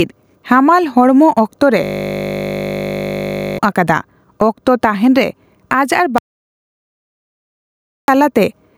ᱦᱟᱢᱟᱞ ᱦᱚᱲᱢᱚ ᱚᱠᱛᱚ ᱨᱮ ᱟᱠᱟᱫᱟ, ᱚᱠᱛᱚ ᱛᱟᱦᱮᱸᱱ ᱨᱮ ᱟᱡᱟᱨ ᱛᱟᱞᱟᱛᱮ